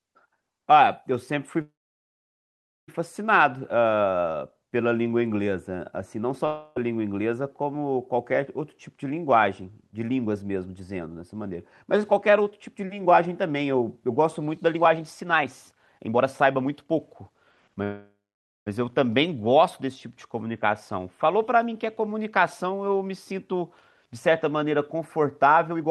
Ah, eu sempre fui fascinado, ah, pela língua inglesa. Assim, não somente língua inglesa, como qualquer outro tipo de linguagem, de línguas mesmo, dizendo dessa maneira. Mas qualquer outro tipo de linguagem também. Eu, eu gosto muito da linguagem de sinais, embora saiba muito pouco. Mas eu também gosto desse tipo de comunicação. Falou pra mim que é comunicação, eu me sinto, de certa maneira, confortável e